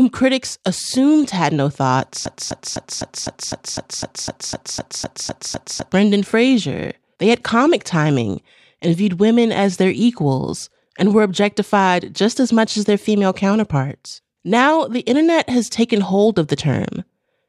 whom critics assumed had no thoughts, Brendan Fraser, they had comic timing and viewed women as their equals and were objectified just as much as their female counterparts. Now, the internet has taken hold of the term,